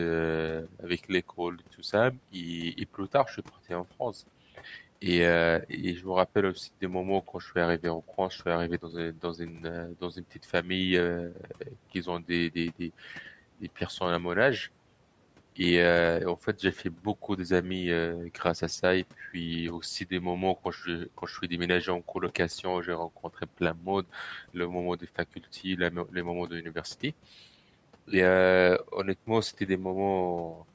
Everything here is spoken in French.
euh, avec l'école et tout ça. Et, et plus tard, je suis parti en France. Et, euh, et je me rappelle aussi des moments quand je suis arrivé en France. Je suis arrivé dans une dans une euh, dans une petite famille euh, qui ont des des des des personnes à mon âge. Et euh, en fait, j'ai fait beaucoup des amis euh, grâce à ça. Et puis aussi des moments quand je quand je suis déménagé en colocation, j'ai rencontré plein de monde. Le moment des facultés, la mo- les moments de l'université. Et euh, honnêtement, c'était des moments